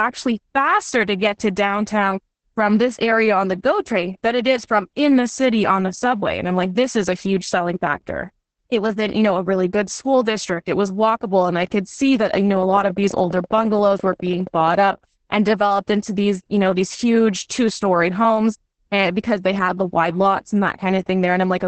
actually faster to get to downtown from this area on the GO train than it is from in the city on the subway. And I'm like, this is a huge selling factor. It was in, you know, a really good school district. It was walkable and I could see that, you know, a lot of these older bungalows were being bought up and developed into these, you know, these huge two storied homes uh, because they had the wide lots and that kind of thing there. And I'm like,